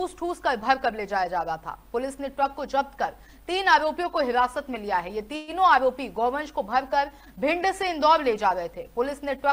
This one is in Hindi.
ठूस ठूस कर भर कर ले जाया जा रहा था पुलिस ने ट्रक को जब्त कर तीन आरोपियों को हिरासत में लिया है ये तीनों आरोपी गौवंश को भर कर भिंड से इंदौर ले जा रहे थे पुलिस ने ट्रक